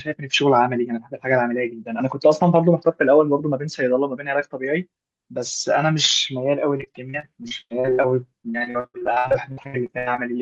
شايف ان في شغل عملي انا بحب الحاجه العمليه جدا انا كنت اصلا برضه محتار في الاول برضه ما بين صيدله وما بين علاج طبيعي بس انا مش ميال قوي للكيمياء مش ميال قوي يعني برضه القعده بحب الحاجه اللي فيها عمل اللي